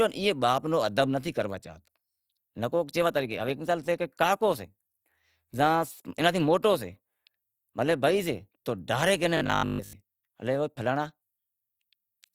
ای باپ رو ادب نتھی کرے رہیو، کیوا حساب سیں، مثال کاکو سے زاں اینا سیں موٹو سے پسے بھائی سے تو ڈاریک اینو نام لیسیں، رہیو فلانڑا اینو فلانڑا،